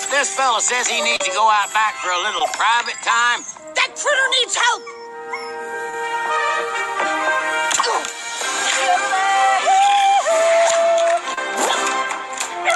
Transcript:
if this fella says he needs to go out back for a little private time, that critter needs help!